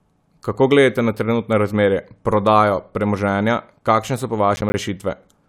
Kako gledate na trenutne razmere, prodajo premoženja, kakšne so po vašem rešitve?